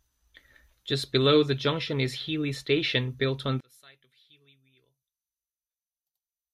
Just below the junction is Heeley Station, built on the site of Heeley Wheel.